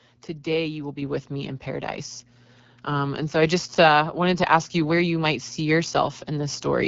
today you will be with me in paradise. Um, and so I just uh, wanted to ask you where you might see yourself in this story.